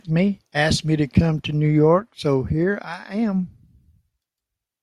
me, asked me to come to New York, so here I am!